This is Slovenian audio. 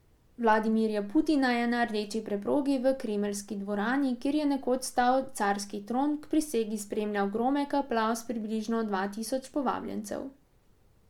Vladimirja Putina je na rdeči preprogi v kremeljski dvorani, kjer je nekoč stal carski tron, k prisegi spremljal gromek aplavz približno dva tisoč povabljencev.